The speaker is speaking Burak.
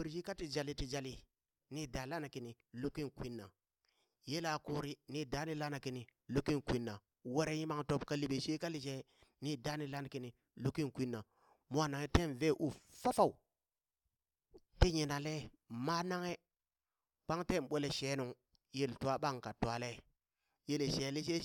bershit kati jali ti jali ni daa lana kini, lukiŋ kwinna, yela kuri ni daani lana kini lukiŋ kwinna, were yimam ka leɓe she ka lishe ni daa ni lana kini lukiŋ kwinna, mwa nanghe ten vee uf- fafau, ti yinale ma nanghe kpang ten ɓwele she nung, yel twa ɓang ka twale yele she lishe